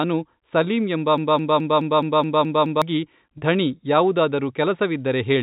ಸಲೀಂ ಎಂಬ ಹೋಗಿ, ಧಣೀ ಯಾವುದಾದರೂ ಕೆಲಸವಿದ್ದರೆ ಹೇಳಿ